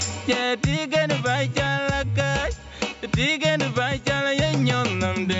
Ye ya tiga bajala kaji tiga bajala ye nyol nam deng